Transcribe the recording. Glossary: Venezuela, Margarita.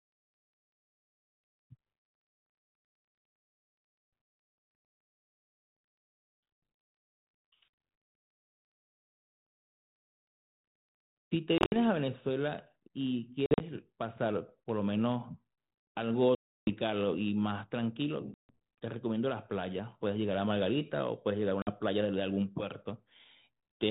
Si te vienes a Venezuela y quieres pasar por lo menos algo tropical y más tranquilo, te recomiendo las playas. Puedes llegar a Margarita o puedes llegar a una playa de de algún puerto. Te